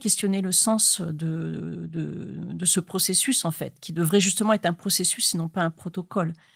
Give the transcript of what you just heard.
questionner le sens de, de, ce processus, en fait, qui devrait justement être un processus et non pas un protocole.